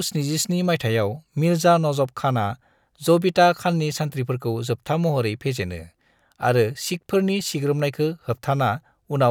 1777 माइथायाव मिर्जा नजफ खानआ जबीता खाननि सान्थ्रिफोरखौ जोबथा महरै फेजेनो आरो सिखफोरनि सिग्रोमनायखो होबथाना उनाव